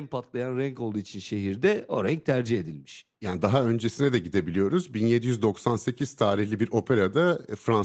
patlayan renk olduğu için şehirde o renk tercih edilmiş. Yani daha öncesine de gidebiliyoruz. 1798 tarihli bir operada e,